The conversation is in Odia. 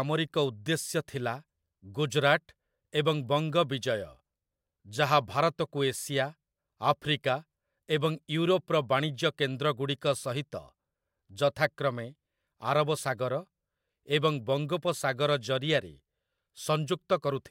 ସାମରିକ ଉଦ୍ଦେଶ୍ୟ ଥିଲା ଗୁଜରାଟ ଏବଂ ବଙ୍ଗ ବିଜୟ, ଯାହା ଭାରତକୁ ଏସିଆ, ଆଫ୍ରିକା ଏବଂ ୟୁରୋପର ବାଣିଜ୍ୟ କେନ୍ଦ୍ରଗୁଡ଼ିକ ସହିତ ଯଥାକ୍ରମେ ଆରବ ସାଗର ଏବଂ ବଙ୍ଗୋପସାଗର ଜରିଆରେ ସଂଯୁକ୍ତ କରୁଥିଲା